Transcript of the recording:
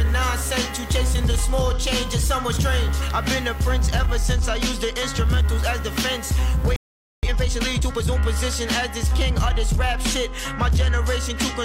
nonsense. You chasing the small change is somewhat strange. I've been a prince ever since I used the instrumentals as defense. Waiting patiently to presume position as this king of this rap shit. My generation too